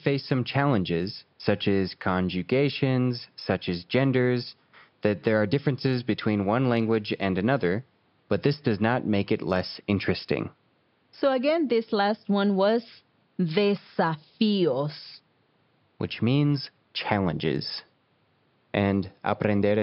face some challenges, such as conjugations, such as genders, that there are differences between one language and another, but this does not make it less interesting. So again, this last one was desafíos, which means challenges. And aprender